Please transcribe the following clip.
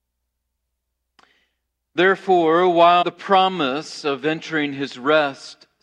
Therefore, while the promise of entering his rest